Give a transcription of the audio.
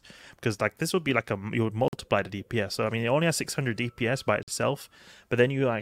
because like this would be like a you would multiply the DPS. So I mean, it only has 600 DPS by itself, but then you like